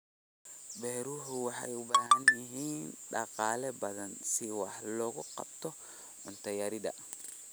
Beeruhu waxay u baahan yihiin dhaqaale badan si wax looga qabto cunto yarida.